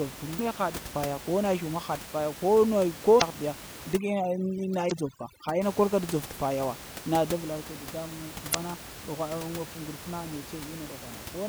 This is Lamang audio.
dzov kune ne hahaɗ t'faya ko ne kone ah diya duk ma mah dzov ka ha ina kol ka da dzov t'faya wa, na da vəla ɗa ta dadamuŋe ndzuk ɗughwana-ɗugh fu ŋguɗuf na netse ina dughwana ko